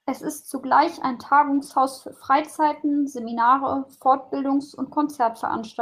Es ist zugleich ein Tagungshaus für Freizeiten, Seminare, Fortbildungs- und Konzertveranstaltungen.